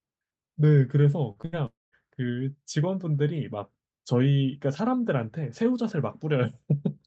네, 그래서 그냥 그 직원분들이 막 저희, 그러니까 사람들한테 새우젓을 막 뿌려요.